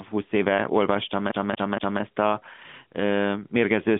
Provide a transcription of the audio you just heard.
20 éve olvastam ezt a ö, Mérgező